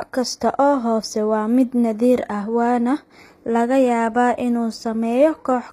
kasta oo hoose waa mid naadir ah waxaana laga yaabaa inuu saameeyo koox